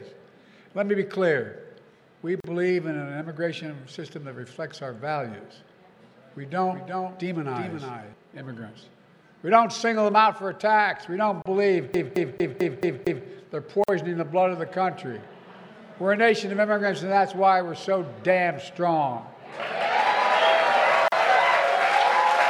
Let me be clear. We believe in an immigration system that reflects our values. We don't demonize immigrants. We don't single them out for attacks. We don't believe they're poisoning the blood of the country. We're a nation of immigrants, and that's why we're so damn strong.